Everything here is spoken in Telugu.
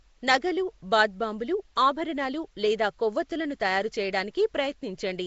నగలు, బాత్ బాంబులు, ఆభరణాలు లేదా కొవ్వొత్తులను తయారు చేయడానికి ప్రయత్నించండి.